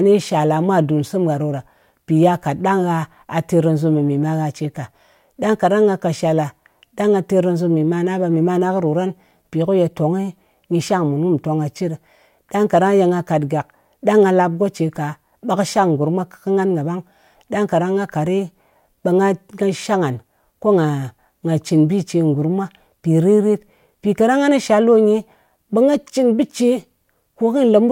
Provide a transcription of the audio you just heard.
ni shal ɗa, mwa dùn sɨm gha ɗo ɗa. Mpì ya kàt ɗa terkazɨm kɨ mì ma gha ce ka. Ɗang kaɗang nga kat shal ɗa ɗang nga terkazɨm kɨ mi ma na ɓe mì mana kɨ ròt ɗan. Mpì ko ye tongni nyɨ shang mùn ku tong ka cit ɗɨ. Ɗang kaɗang hye nga kàt gàk, ɗang nga lap go ce ka, ɓe kɨ shang ngurm mwa kɨ ngan kaɓang. Ɗang kaɗang nga kat ɗɨ, ɓe nga ɓe kɨ shang ngan. Ko nga, nga cɨn bɨ ce ngurm mwa mpì ririt. Mpì kaɗang ngan kɨ shal ɗo nyi, ɓe nga cɨn bɨ ce, ko kyi lemut